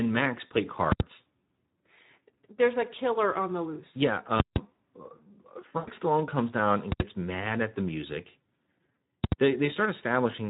and max play cards there's a killer on the loose. Yeah. Um, Frank Stallone comes down and gets mad at the music. They they start establishing